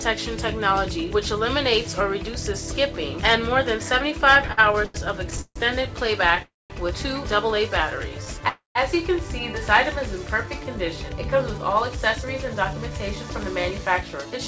protection technology which eliminates or reduces skipping, and more than 75 hours of extended playback with two AA batteries. As you can see, this item is in perfect condition. It comes with all accessories and documentation from the manufacturer manufacturer. It